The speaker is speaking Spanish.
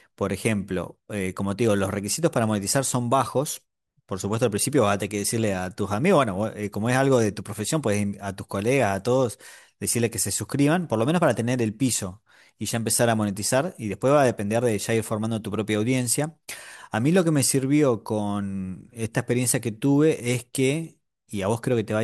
por ejemplo, eh, como te digo, los requisitos para monetizar son bajos. Por supuesto, al principio vas a tener que decirle a tus amigos, bueno, vos, eh, como es algo de tu profesión, puedes in- a tus colegas, a todos, decirle que se suscriban, por lo menos para tener el piso y ya empezar a monetizar. Y después va a depender de ya ir formando tu propia audiencia. A mí lo que me sirvió con esta experiencia que tuve es que, y a vos creo que te va a